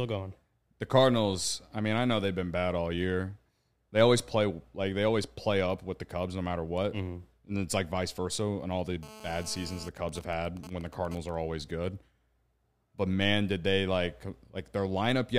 still going. The Cardinals, I mean, I know they've been bad all year. They always play like they always play up with the Cubs no matter what. Mm-hmm. And it's like vice versa And all the bad seasons the Cubs have had when the Cardinals are always good. But man, did they like like their lineup